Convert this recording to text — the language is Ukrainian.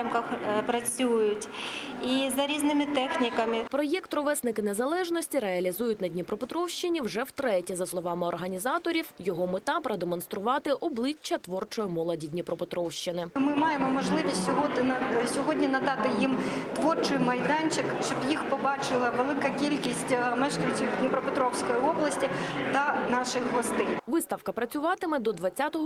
працюють і за різними техніками. Проєкт Ровесники незалежності реалізують на Дніпропетровщині вже втретє. За словами організаторів, його мета продемонструвати обличчя творчої молоді Дніпропетровщини. Ми маємо можливість сьогодні сьогодні надати їм творчий майданчик, щоб їх побачила велика кількість е, мешканців Дніпропетровської області та наших гостей. Виставка працюватиме до 20